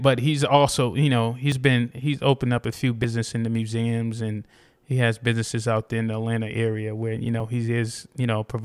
but he's also, you know, he's been he's opened up a few business in the museums and he has businesses out there in the Atlanta area where, you know, he is, you know,